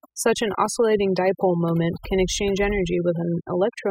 Such an oscillating dipole moment can exchange energy with an